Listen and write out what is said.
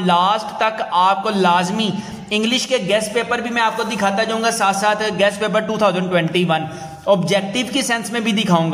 last तक आपको लाजमी इंग्लिश के गैस पेपर भी मैं आपको दिखाता जाऊंगा साथ साथ गैस पेपर 2021 ऑब्जेक्टिव की सेंस में भी दिखाऊंगा